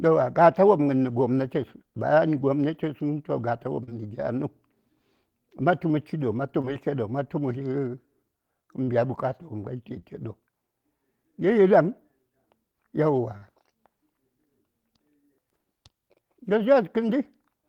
gata wopm nə gobnates bayan nə gobnates həŋ ta gata wopm nəgya nu? ma tu mə chi ɗo matu mə tlya ɗo matu murŋə mə biya bukata wopm ŋai cheɗo, mə yirəŋ yauwara ŋəshes kəndi